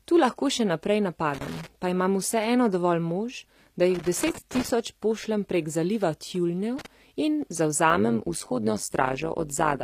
Tu lahko še naprej napadam, pa imam vseeno dovolj mož, da jih deset tisoč pošljem prek Zaliva tjulnjev in zavzamem Vzhodno stražo od zadaj.